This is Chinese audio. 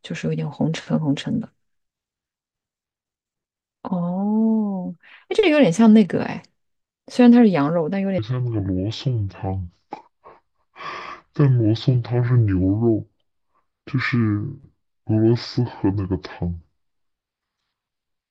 就是有点红橙红橙的。哦，哎，这个有点像那个哎，虽然它是羊肉，但有点像那个罗宋汤，但罗宋汤是牛肉，就是俄罗斯喝那个汤